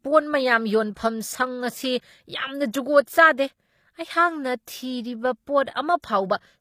ꯄꯣꯠ ꯃꯌꯥꯝ ꯌꯣꯟꯐꯝꯁꯪ ꯑꯁꯤ ꯌꯥꯝꯅ ꯖꯨꯒꯣꯠ ꯆꯥꯗꯦ ꯫ ꯑꯩꯍꯥꯛꯅ ꯊꯤꯔꯤꯕ ꯄꯣꯠ ꯑꯃꯐꯥꯎꯕ